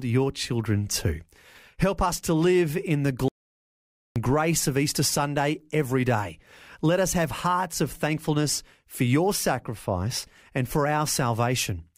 your children too. Help us to live in the and grace of Easter Sunday every day. Let us have hearts of thankfulness for your sacrifice and for our salvation.